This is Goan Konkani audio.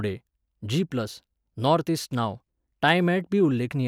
टुडे, जी प्लस, नॉर्थईस्ट नाव, टायम एट बी उल्लेखनीय